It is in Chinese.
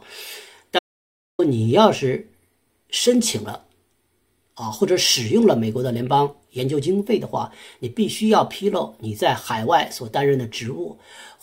但你要是申请了啊，或者使用了美国的联邦，研究经费的话，你必须要披露你在海外所担任的职务，